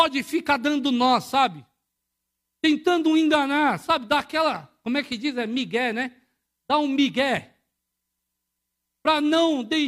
pode ficar dando nó, sabe? tentando enganar, sabe? Dá aquela, como é que diz? É migué, né? Dá um migué. Para não